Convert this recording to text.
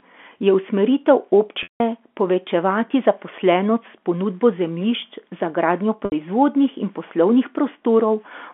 je usmeritev občine povečevati zaposlenost s ponudbo zemljišč za gradnjo proizvodnih in poslovnih prostorov